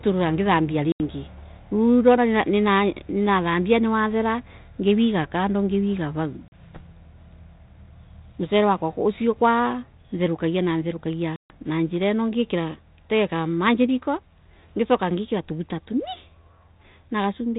ngitulula ngithambia lingi riu nona ninathambia wathera ngwiga kando mucele wakwa kwa therokagia na gutega maji riko ngikira tumaguta tunini na gasube